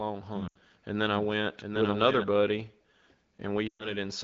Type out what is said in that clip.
long hunt. Mm. And then I went with another buddy and we in